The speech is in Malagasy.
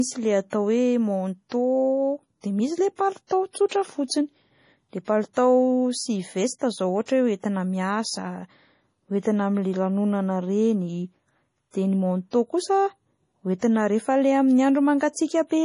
misy le atao hoe manteau, de misy le palitao tsotra fotsiny; le palitao sy veste zao ohatra hoe ho entina miasa, ho entina amin'le lanonana reny, de ny manteau kosa ho entina rehefa le amin'ny andro mangatsiaka be